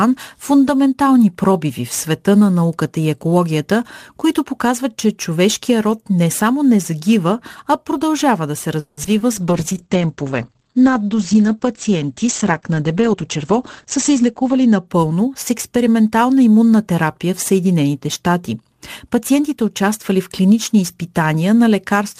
фундаментални пробиви в света на науката и екологията, които показват, че човешкият род не само не загива, а продължава да се развива с бързи темпове над дозина пациенти с рак на дебелото черво са се излекували напълно с експериментална имунна терапия в Съединените щати. Пациентите участвали в клинични изпитания на лекарството